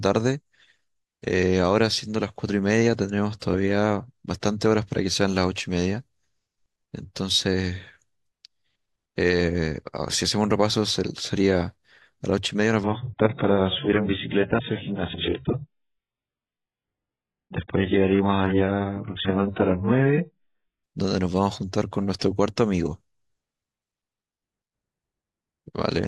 tarde, eh, ahora siendo las cuatro y media tendremos todavía bastante horas para que sean las ocho y media. Entonces, eh, ah, si hacemos un repaso, se- sería a las ocho y media nos vamos a juntar para subir en bicicleta hacia el gimnasio, ¿cierto? Después llegaríamos allá aproximadamente a las nueve donde nos vamos a juntar con nuestro cuarto amigo, ¿vale?